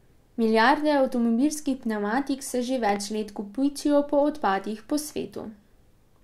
Milijarde avtomobilskih pnevmatik se že več let kopičijo po odpadih po svetu.